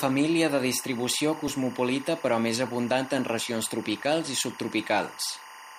família de distribució cosmopolita però més abundant en regions tropicals i subtropicals.